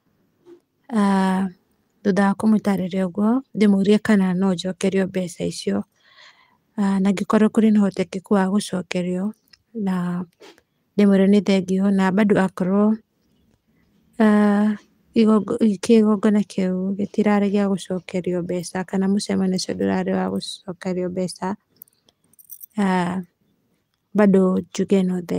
thutha wa kũmũtarĩria ũguo ndĩmũrie kana no njokerio mbeca icio, na angĩkorwo kũrĩ na ũhotekekeku wa gũcokerio ndĩmwĩre nĩ thengiũ na bado akorwo kĩgongona kĩu gĩtirarĩ gĩa gũcokerio mbeca kana mũcemanio ũcio ndũrarĩ wa gũcokerio mbeca bado njuge no